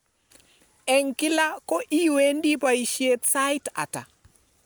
eng kila ko iwendi boishet sait ata